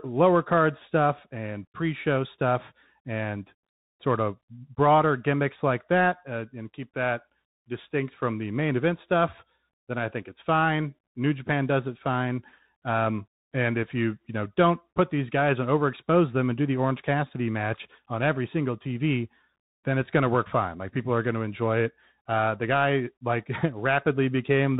lower card stuff and pre-show stuff and sort of broader gimmicks like that, uh, and keep that distinct from the main event stuff. Then I think it's fine. New Japan does it fine. Um, and if you you know don't put these guys and overexpose them and do the Orange Cassidy match on every single TV, then it's going to work fine. Like people are going to enjoy it. Uh, the guy like rapidly became